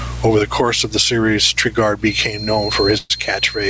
Over the course of the series Treguard became known for his catchphrase